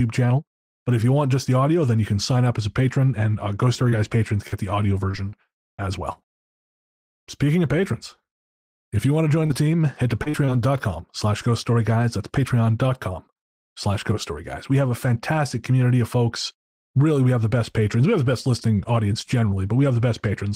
channel. But if you want just the audio, then you can sign up as a patron, and uh, Ghost Story Guys patrons get the audio version as well. Speaking of patrons, if you want to join the team, head to patreon.com slash ghost story guys. That's patreon.com slash ghost story guys. We have a fantastic community of folks. Really, we have the best patrons. We have the best listening audience generally, but we have the best patrons.